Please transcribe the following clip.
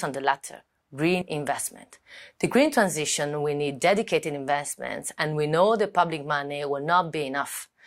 on the latter green investment. The green transition we need dedicated investments, and we know the public money will not be enough.